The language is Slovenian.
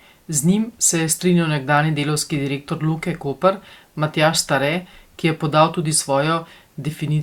Z njim se je strinjal nekdanji delavski direktor Luke Koper Matjaž Stare, ki je podal tudi svojo definicijo